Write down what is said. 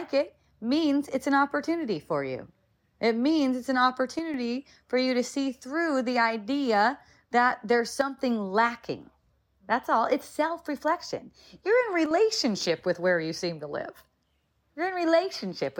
it means it's an opportunity for you. It means it's an opportunity for you to see through the idea that there's something lacking. That's all. It's self reflection. You're in relationship with where you seem to live, you're in relationship